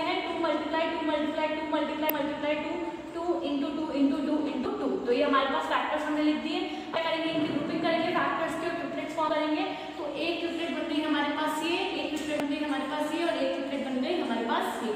हैं 2 multiply 2 multiply 2 multiply multiply 2 2 into two into तो ये हमारे पास फैक्टर्स हमने लिख दिए क्या करेंगे इनकी ग्रुपिंग करेंगे फैक्टर्स की और ट्रिपलेट फॉर्म करेंगे तो एक ट्रिपलेट बन गई हमारे पास ये एक ट्रिपलेट बन गई हमारे पास ये और एक ट्रिपलेट बन गई हमारे पास ये